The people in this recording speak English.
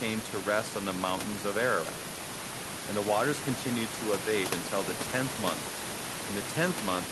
came to rest on the mountains of Ararat. And the waters continued to abate until the tenth month. In the tenth month,